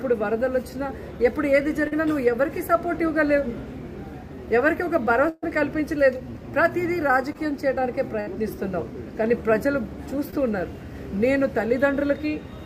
ఎప్పుడు వరదలు వచ్చినా ఎప్పుడు ఏది జరిగినా నువ్వు ఎవరికి సపోర్టివ్గా లేవు ఎవరికి ఒక భరోసాను కల్పించలేదు ప్రతిదీ రాజకీయం చేయడానికే ప్రయత్నిస్తున్నావు కానీ ప్రజలు చూస్తున్నారు నేను తల్లిదండ్రులకి